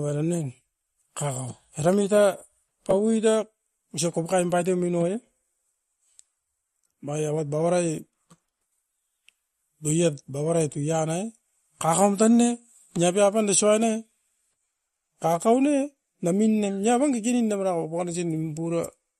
bairan nen, kakau. Era nuit ta paui dok osai kopikai imbaitio minio ue, mai avat bauarai boi iat bauarait i iarai? Kakau tan ne, niapia pan desuai nai kakau ne, na min nem niakon kikinin a mara oupoua nasin nimpura,